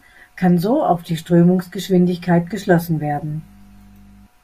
kann so auf die Strömungsgeschwindigkeit geschlossen werden.